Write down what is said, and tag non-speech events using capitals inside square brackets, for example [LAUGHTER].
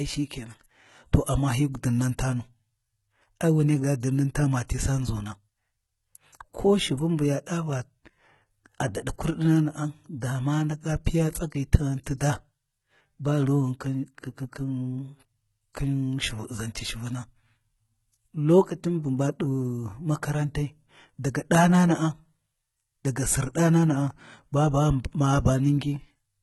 ai shike nan to amma hyi dinnan tanu, ai wund dinnan tani mati saa nʒuna, k shivun bu ya ɗa va a daɗi kardinana’a, da ma ndaka piya tsagyi taghun ti daa, ba rughin khi [HESITATION] ʒaci shuvuna, lokacin bu maɗi makarantai, daga ɗananaꞌa daga Sir ɗanana’a ba ma baa Ningi